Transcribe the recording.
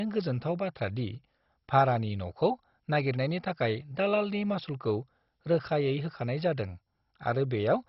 गोजोनथाव बाथ्रा दि भारानि न'खौ नागिरनायनि थाखाय दालालनि मासुलखौ रोखायै होखानाय जादों आरो बेयाव